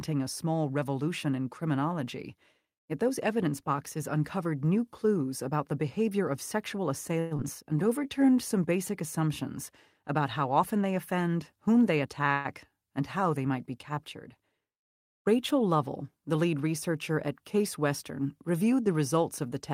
a small revolution in criminology. Yet those evidence boxes uncovered new clues about the behavior of sexual assailants and overturned some basic assumptions about how often they offend, whom they attack, and how they might be captured. Rachel Lovell, the lead researcher at Case Western, reviewed the results of the